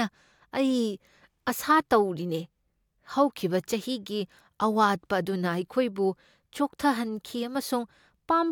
ꯑꯩ ꯑꯥꯁꯥ ꯇꯧꯔꯤꯅꯦ꯫ ꯍꯧꯈꯤꯕ ꯆꯍꯤꯒꯤ ꯑꯋꯥꯠꯄ ꯑꯗꯨꯅ ꯑꯩꯈꯣꯏꯕꯨ ꯆꯣꯛꯊꯍꯟꯈꯤ ꯑꯃꯁꯨꯡ ꯄꯥꯝꯕꯤ